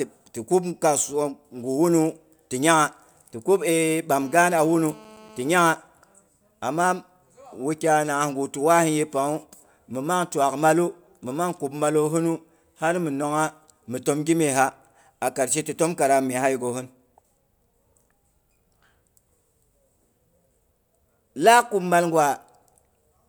ti kub kasuwa ngu a wuni ti nyangha, ti kub ɓam gaan a wunu ti nyangha. Amma wu wukyai nanghas gu ti war hin yepang nghu mimang twaak malu, mimang kub malohinu, har mi nongha, mi tom gimyesa. A karshe ti tom kara mi me a yegogin laak kup mal gwa,